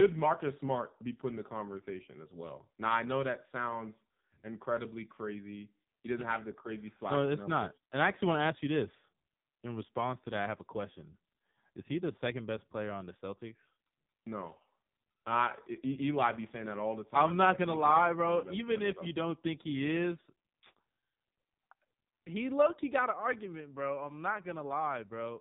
Marcus Smart be put in the conversation as well? Now I know that sounds incredibly crazy doesn't have the crazy flash. No, it's numbers. not. And I actually want to ask you this. In response to that, I have a question. Is he the second best player on the Celtics? No. Uh, Eli be saying that all the time. I'm not gonna lie, bro. Even if you don't think he is, he low key got an argument, bro. I'm not gonna lie, bro.